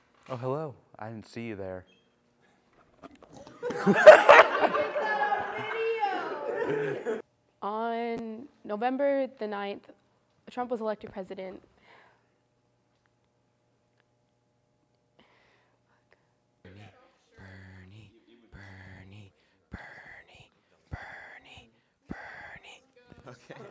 Oh, hello. I didn't see you there. on November the 9th, Trump was elected president.